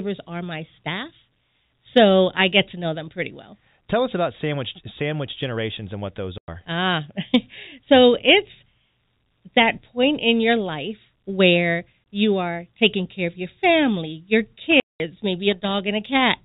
are my staff, so I get to know them pretty well. Tell us about sandwich sandwich generations and what those are. Ah, so it's that point in your life where you are taking care of your family, your kids, maybe a dog and a cat,